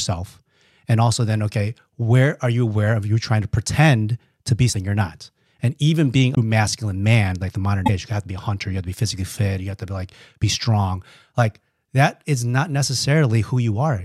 yourself, and also then, okay, where are you aware of you trying to pretend to be something you're not? And even being masculine man, like the modern age, you have to be a hunter, you have to be physically fit, you have to be like be strong. Like that is not necessarily who you are.